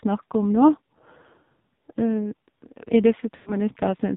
snakke om nå i disse minutta, syns